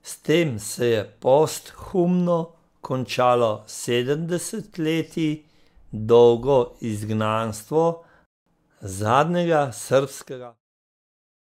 S tem se je posthumno končalo sedem desetletij dolgo izgnanstvo zadnjega srbskega monarha.